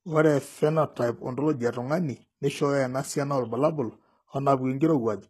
Ore ephenotype ontology etung'ani neishooyo enasiana oorbulabul onaapuku enkirowuaj